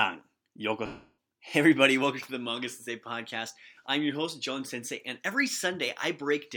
yokoso. Hey everybody, welcome to the Manga Sensei podcast. I'm your host, John Sensei, and every Sunday I break